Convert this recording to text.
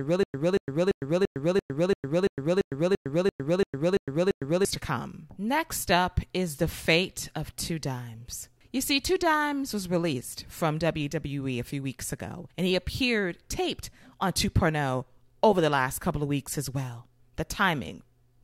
to come. Next up is the fate of Two Dimes. You see, Two Dimes was released from WWE a few weeks ago, and he appeared taped on 2.0 over the last couple of weeks as well. The timing